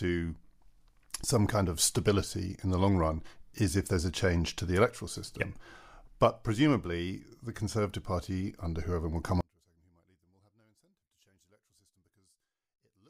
to some kind of stability in the long run is if there's a change to the electoral system. But presumably, the Conservative Party, under whoever will come on to a second, who might lead them, will have no incentive to change the electoral system because it